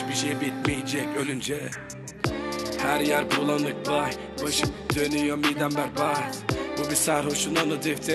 Hiçbir şey bitmeyecek ölünce Her yer bulanık bay Başım dönüyor midem berbat Bu bir sarhoşun anı defteri